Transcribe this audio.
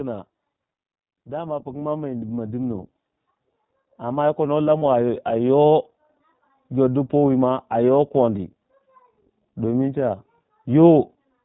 kuna dama pukigu ma miyini bu ma dimna amma yoko lamuwe jor du powi ma a yokondi domin cha yo